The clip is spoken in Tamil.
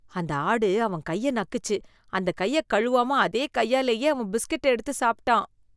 அந்த ஆடு அவன் கைய நக்குச்சு, அந்த கைய கழுவாம அதே கையாலயே அவன் பிஸ்கட்ட எடுத்து சாப்பிட்டான்